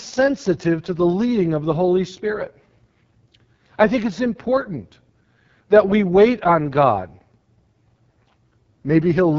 sensitive to the leading of the Holy Spirit. I think it's important that we wait on God. Maybe He'll